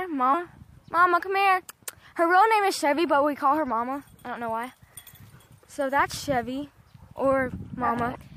Mama. Mama, come here. Her real name is Chevy, but we call her Mama. I don't know why. So that's Chevy, or Mama,